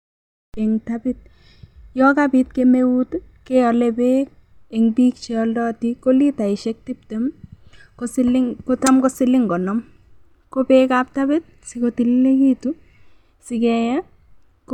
eng tabit yo kobit kemeut keole beek eng' biik cheoldoti ko litaishek tiptem ko cham ko siling konom kobeekab tapit sikotilekitu sikee ko